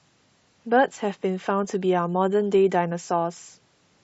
birds have been found to be our modern day dinosaurs